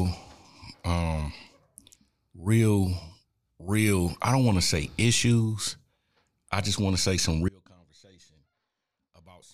um, real, real, I don't want to say issues. I just want to say some real